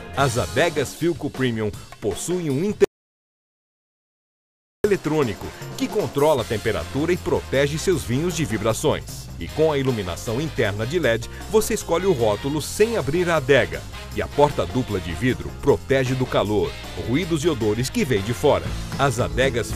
as adegas Filco Premium possuem um inteligente eletrônico que controla a temperatura e protege seus vinhos de vibrações. E com a iluminação interna de LED, você escolhe o rótulo sem abrir a adega. E a porta dupla de vidro protege do calor, ruídos e odores que vêm de fora. As adegas